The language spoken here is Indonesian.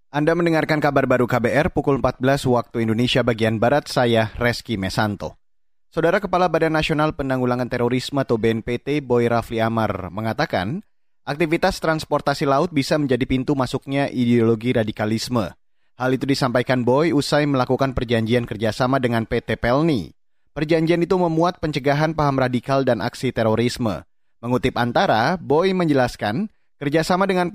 Anda mendengarkan kabar baru KBR pukul 14 waktu Indonesia bagian Barat, saya Reski Mesanto. Saudara Kepala Badan Nasional Penanggulangan Terorisme atau BNPT Boy Rafli Amar mengatakan, aktivitas transportasi laut bisa menjadi pintu masuknya ideologi radikalisme. Hal itu disampaikan Boy usai melakukan perjanjian kerjasama dengan PT Pelni. Perjanjian itu memuat pencegahan paham radikal dan aksi terorisme. Mengutip antara, Boy menjelaskan, kerjasama dengan